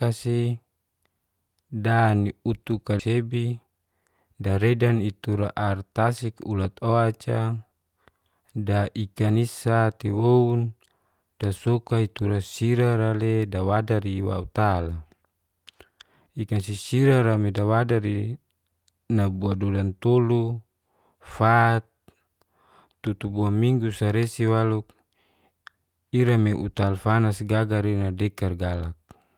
dawakasi dan'i utuk kalitoti kisebi daredani tura artasi kulat o'ca daikanis'sa tei woun, dasokao tura sirara'le dawadari wautal. Ikan sisirara midawadari nabua dodan tolu, fat, tutu buaminggu saresi walo ira'me utal fanas gagari nai dekar galak.